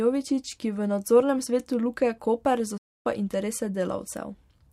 Jovičić, ki v nadzornem svetu Luke Koper zastopa interese delavcev.